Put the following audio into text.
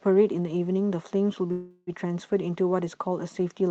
parade in the evening the flames will be transferred into what is called a safety